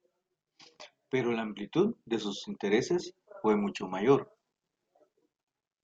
Pero la amplitud de sus intereses fue mucho mayor.